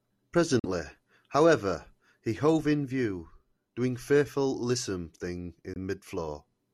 Presently, however, he hove in view, doing fearfully lissom things in mid-floor.